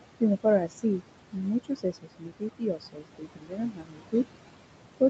Si no fuera así, muchos hechos noticiosos de primera magnitud